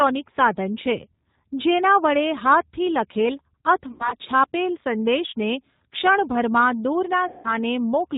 electronic સાધન છે જેના વડે હાથથી લખેલ અથવા છાપેલ સંદેશને ક્ષણભરમાં દૂરના સ્થાને મોકલી